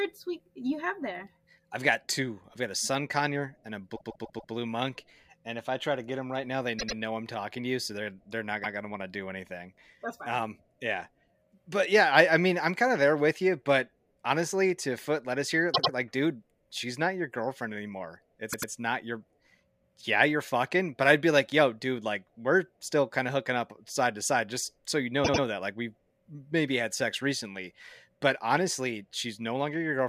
birds we you have there? I've got two. I've got a sun conure and a blue monk, and if I try to get them right now, they know I'm talking to you, so they're they're not gonna want to do anything. That's fine. Um, yeah, but yeah, I, I mean, I'm kind of there with you, but honestly, to foot lettuce here, like, dude, she's not your girlfriend anymore. It's not your. Yeah, you're fucking, but I'd be like, yo, dude, like we're still kind of hooking up side to side, just so you know that, like we maybe had sex recently, but honestly, she's no longer your